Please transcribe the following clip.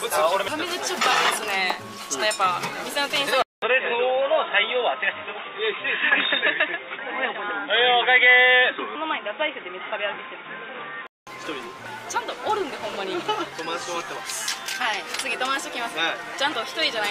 すかそれでちょっとあれですねちょっとやっぱ水の店員さんにそれ相応の対応はあっちがしてくれますしてるしてるはいお会計この前に太宰府でめっちゃ食べ歩きしてるんですよ一人でちゃんとおるんでほんまに友達と待ってますはい次友達と来ます、ちゃんと一人じゃない